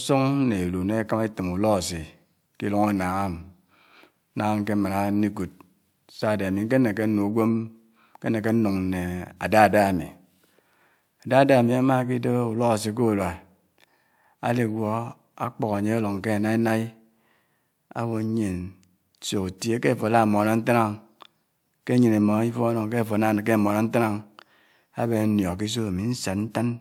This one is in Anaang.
Usung ni élu nà èkámá ètèm ulósi uòng ánnáng m nà nkè máná ndi kud sá ádè ámi nkè nèkè ndi uwém nkè nèkè ndung mè ádádá ámi dádá mi ámáki dèp ulòsi kè uluá ádigwó ákpòk ányè álòng kè anai nái ábo nyèn suk tiè kè àfò áná mònò ntán kè áyén imò ifònnò kè àfò áná nèkè ámòmò ntán ábèn ndiòk kè isò ámi nsád ntán